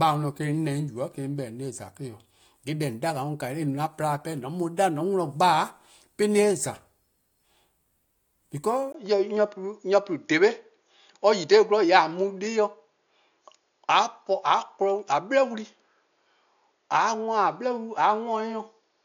'ye-eh :za eh-: 'o. :yee' deh :on 'da 'on, eh no-a :porluh-a-dih pehn-a :on 'ye 'on dih dhele: 'on 'ye-eh :za. Because nyor-plu: :david, or 'yi dha gwlor :yee' :a mu dih+ dih, :a kpon-a 'bliwlu+, :a 'worn-or :a 'bli-wlu+ dih,